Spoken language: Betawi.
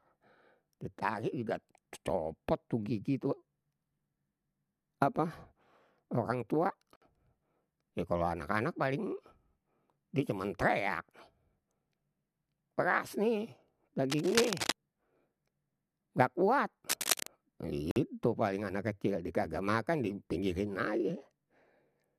ditarik juga, copot tuh gigi tuh. Apa orang tua, ya kalau anak anak paling, die cuman treak, keras nih dagingnye, nggak kuat. Itu paling anak kecil, die kagak makan, dipinggirin aje,